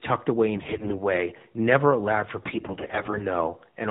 tucked away and hidden away, never allowed for people to ever know, and